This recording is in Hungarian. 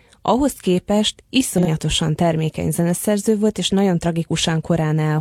ahhoz képest iszonyatosan termékeny zeneszerző volt, és nagyon tragikusan korán